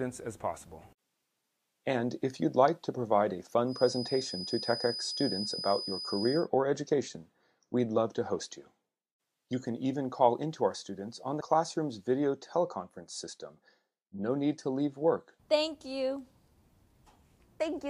as possible. And if you'd like to provide a fun presentation to TechEx students about your career or education, we'd love to host you. You can even call into our students on the classroom's video teleconference system. No need to leave work. Thank you. Thank you.